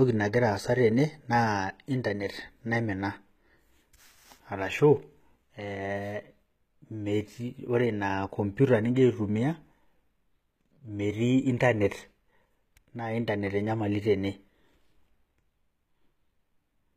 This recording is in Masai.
entoki nagira aasa tene naa intanet naimina arashu ore ina komputa ning'ia aitumia metii intanet, naa intanet naimina tene.